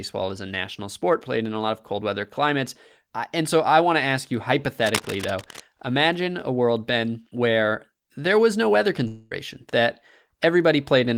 baseball is a national sport played in a lot of cold weather climates. And so I want to ask you hypothetically, though, imagine a world, Ben, where there was no weather consideration, that everybody played in